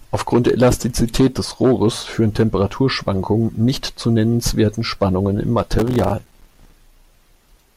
Aufgrund der Elastizität des Rohres führen Temperaturschwankungen nicht zu nennenswerten Spannungen im Material.